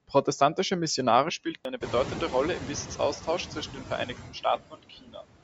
Protestantische Missionare spielten eine bedeutende Rolle im Wissensaustausch zwischen den Vereinigten Staaten und China.